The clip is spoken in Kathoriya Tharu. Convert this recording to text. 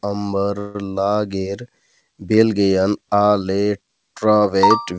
अम्बर, lager, Belgian, आलेट, ट्रावेट